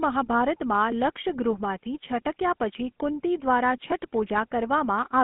મહાભારતમાં, લક્ષગૃહમાંથી છટક્યા પછી કુંતી દ્વારા છઠ પૂજા કરવામાં